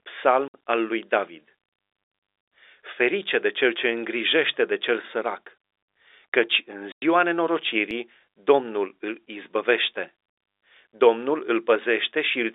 psalm al lui David. Ferice de cel ce îngrijește de cel sărac, căci în ziua nenorocirii Domnul îl izbăvește. Domnul îl păzește și îl